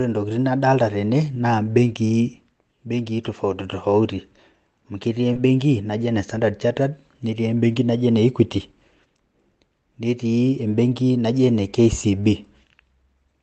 Intokitin nadolita tene naa ebenkii tofauti tofauti amu etii ebenki e standard chartered netii ebenki naji ene Equity netii ebenki naji Kenya commercial Bank